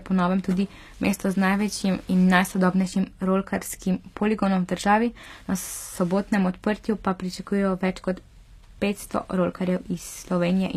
po novem tudi mesto z največjim in najsodobnejšim rolkarskim poligonom v državi, na sobotnem odprtju pa pričakujejo več kot petsto rolkarjev iz Slovenije